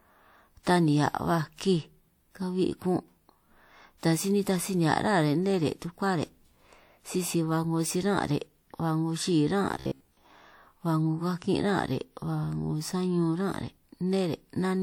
ta nihia' ba kij kabi' kun' taj si nitaj si nihia' ruhua re' nne re' tukuá re', sisi ba 'ngo si ran' re' ba 'ngo xi'i ran' re', ba 'ngo kakin' rán' re', ba 'ngo sañun rán' re', nne re' nanin